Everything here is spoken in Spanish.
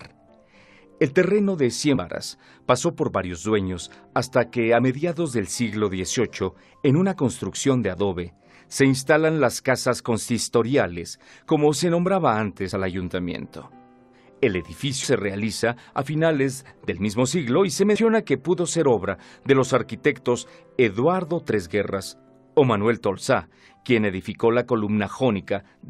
El terreno de Cien Varas pasó por varios dueños hasta que a mediados del siglo XVIII, en una construcción de adobe, se instalan las casas consistoriales, como se nombraba antes al ayuntamiento. El edificio se realiza a finales del mismo siglo y se menciona que pudo ser obra de los arquitectos Eduardo Tres Guerras o Manuel Tolzá, quien edificó la columna jónica de